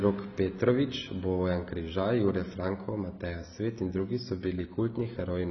Rok Petrović, Bojan Križaj, Jure Franko, Mateja Svet in drugi so bili kultni heroji